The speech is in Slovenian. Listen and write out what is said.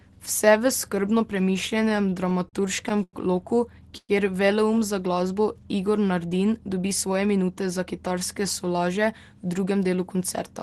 Vse v skrbno premišljenem dramaturškem loku, kjer veleum za glasbo Igor Nardin dobi svoje minute za kitarske solaže v drugem delu koncerta.